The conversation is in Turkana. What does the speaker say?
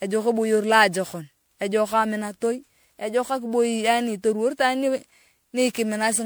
ajok eboyor loajokon ejok aminatoi ejok akiboiii yaani toruwor itaan nikiminasi